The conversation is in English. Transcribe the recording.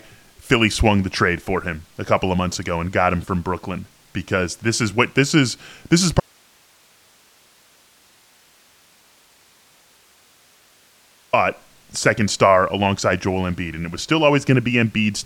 Philly swung the trade for him a couple of months ago and got him from Brooklyn because this is what this is this is part thought second star alongside Joel Embiid. And it was still always going to be Embiid's